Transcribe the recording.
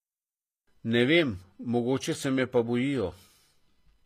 Ne vem, mogoče se me pa bojijo.